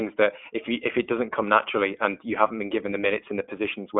things that if you if it doesn't come naturally and you haven't been given the minutes in the positions